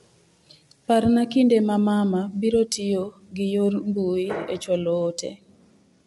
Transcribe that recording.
Parna kinde ma mama biro tiyo gi yor mbui e chwalo ote.